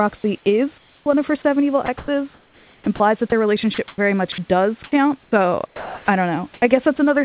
Roxy is one of her seven evil exes implies that their relationship very much does count. So uh, I don't know. I guess that's another